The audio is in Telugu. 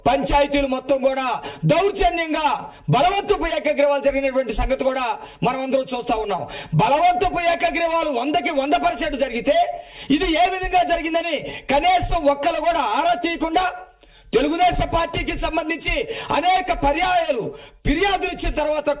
పంచాయతీలు మొత్తం కూడా దౌర్జన్యంగా బలవంతపు ఏకగ్రీవాలు జరిగినటువంటి సంగతి కూడా మనం అందరూ చూస్తూ ఉన్నాం బలవంతపు ఏకగ్రీవాలు వందకి వంద పర్సెంట్ జరిగితే ఇది ఏ విధంగా జరిగిందని కనీసం ఒక్కరు కూడా ఆరా తీయకుండా తెలుగుదేశం పార్టీకి సంబంధించి అనేక పర్యాయాలు ఫిర్యాదులు ఇచ్చిన తర్వాత